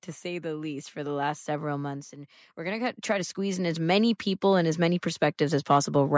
to say the least, for the last several months. And we're going to try to squeeze in as many people and as many perspectives as possible